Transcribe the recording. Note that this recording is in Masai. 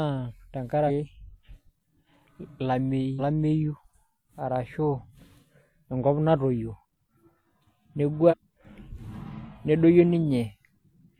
naa tang'araki laamei olaameyuu arasho onkop natoyoo neing'uara nedoonyo ninye